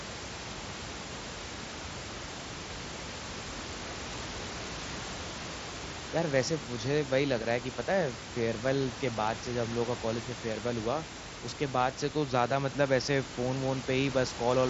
यार वैसे मुझे वही लग रहा है कि पता है फेयरवेल के बाद से जब हम लोगों का कॉलेज में फेयरवेल हुआ उसके बाद से तो ज्यादा मतलब ऐसे फोन वोन पे ही बस कॉल वॉल